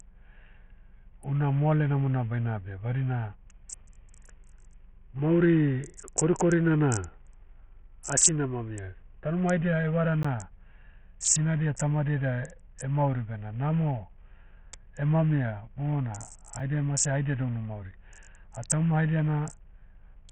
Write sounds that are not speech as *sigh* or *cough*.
Una moale namona baina abia badina, mauri korikorina na, asina mamia. Tuanima haidia evara na, sinadia tamadia da, emauri bena namo, emamia bona, haidia *hesitation* mase haidia do mamauri. Ah tauma haidia na,